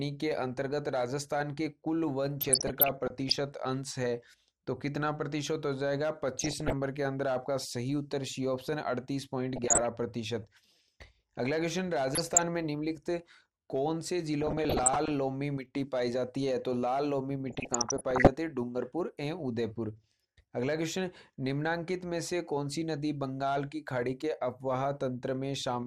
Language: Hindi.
के अंतर्गत राजस्थान के कुल वन क्षेत्र का प्रतिशत अंश है तो कितना प्रतिशत हो जाएगा 25 नंबर के अंदर आपका सही उत्तर सी ऑप्शन अड़तीस पॉइंट ग्यारह प्रतिशत अगला क्वेश्चन राजस्थान में निम्नलिखित कौन से जिलों में लाल लोमी मिट्टी पाई जाती है तो लाल लोमी मिट्टी कहाँ पे पाई जाती है डूंगरपुर एवं उदयपुर अगला क्वेश्चन निम्नांकित में से कौन सी नदी बंगाल की खाड़ी के अफवाह तंत्र में शामिल